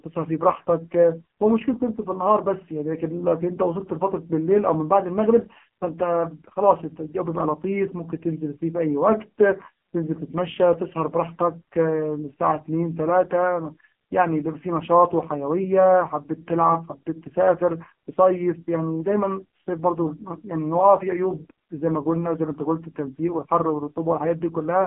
بتسهر فيه براحتك آه، هو مشكلته يمكن في النهار بس يعني لكن لكن انت وصلت لفتره بالليل او من بعد المغرب فانت خلاص انت الجو بيبقى لطيف ممكن تنزل فيه في اي وقت آه، تنزل تتمشى تسهر براحتك آه، للساعه 2 3 يعني بيبقى فيه نشاط وحيويه حبيت تلعب حبيت تسافر تصيف يعني دايما الصيف برضو يعني هو آه، في عيوب زي ما قلنا وزي ما انت قلت التلزيق والحر والرطوبه والحاجات دي كلها